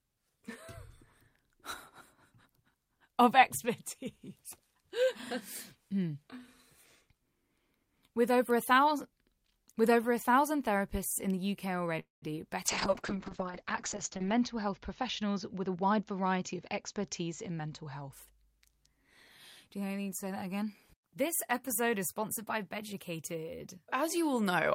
of expertise. Hmm. With over a thousand. With over a thousand therapists in the UK already, BetterHelp can provide access to mental health professionals with a wide variety of expertise in mental health. Do you need to say that again? This episode is sponsored by Beducated. As you all know,